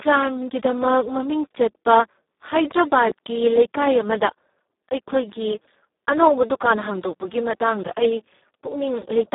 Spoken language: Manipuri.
ꯀ꯭ꯔꯥꯏꯝꯒꯤꯗꯃꯛ ꯃꯃꯤꯡ ꯆꯠꯄ ꯍꯥꯏꯗ꯭ꯔꯕꯥꯗꯀꯤ ꯂꯩꯀꯥꯏ ꯑꯃꯗ ꯑꯩꯈꯣꯏꯒꯤ ꯑꯅꯧꯕ ꯗꯨꯀꯥꯟ ꯍꯥꯡꯗꯣꯛꯄꯒꯤ ꯃꯇꯥꯡꯗ ꯑꯩ ꯄꯨꯛꯅꯤꯡ